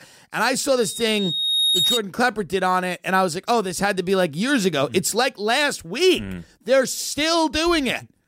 and I saw this thing that Jordan Klepper did on it, and I was like, oh, this had to be like years ago. Mm. It's like last week. Mm. They're still doing it